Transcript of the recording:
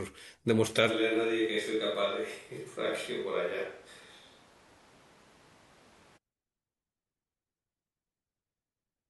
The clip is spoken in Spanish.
demostrarle a nadie que soy capaz de ir por aquí o por allá.